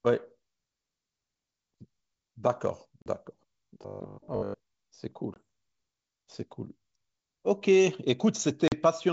Ouais, d'accord, d'accord, d'accord. Ah ouais, c'est cool, c'est cool. Ok, écoute, c'était passionnant